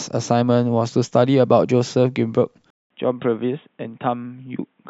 assignment was to study about Joseph Grimberg John Purvis and Tham Yui